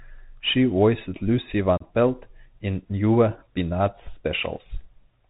She voiced Lucy van Pelt in newer "Peanuts" specials.